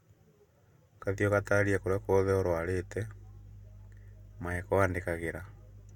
ũkathii ũgatarĩria kũrĩa ũrwarĩte magĩkwandĩkagĩra